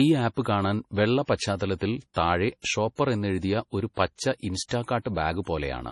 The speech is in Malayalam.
ഈ ആപ്പ് കാണാൻ വെള്ള പശ്ചാത്തലത്തിൽ താഴെ ഷോപ്പർ എന്നെഴുതിയ ഒരു പച്ച 'ഇൻസ്റ്റാകാർട്ട്' ബാഗ് പോലെയാണ്.